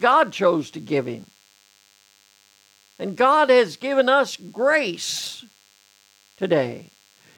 God chose to give him. And God has given us grace today.